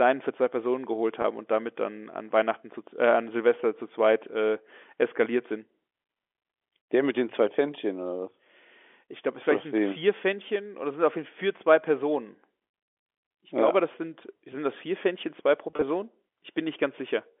kleinen für zwei Personen geholt haben und damit dann an Weihnachten zu, äh, an Silvester zu zweit äh, eskaliert sind. Der mit den zwei Fännchen oder was? Ich glaube, es vielleicht sind es vier Fännchen oder sind auf jeden Fall für zwei Personen. Ich ja. glaube, das sind, sind das vier Fännchen zwei pro Person? Ich bin nicht ganz sicher.